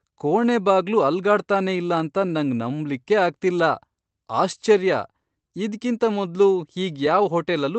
ಕೋಣೆ ಬಾಗ್ಲು ಅಲ್ಗಡ್ತಾನೆ ಇಲ್ಲ ಅಂತ ನಂಗ್ ನಂಬ್ಲಿಕ್ಕೇ ಅಗ್ತಿಲ್ಲ. ಆಶ್ಚರ್ಯ, ಇದ್ಕಿಂತ ಮೊದ್ಲು ಹೀಗ್ ಯಾವ್ ಹೋಟೆಲ್ ಅಲ್ಲೂ